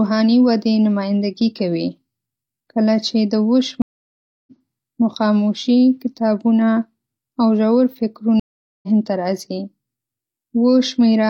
روحاني ودې نمایندګي کوي. کله چې ۷ شمېره نو خاموشي، کتابونه، او ژور فکرونه ذهن ته راځي. ۷ شمېره